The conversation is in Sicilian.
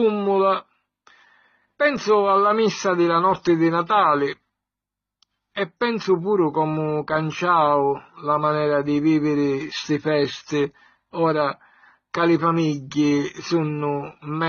tùmmula. Pensu a la Missa di la notti di Natali e pensu puru comu canciau la manera di vìviri sti festi, ora ca li famigghi sunnu menu